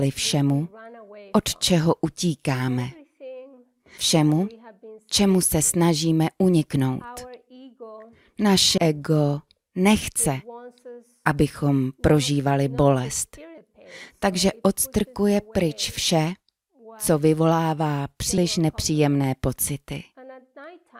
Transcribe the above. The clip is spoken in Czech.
všemu, od čeho utíkáme. Všemu, čemu se snažíme uniknout. Naše ego nechce, abychom prožívali bolest. Takže odstrkuje pryč vše, co vyvolává příliš nepříjemné pocity.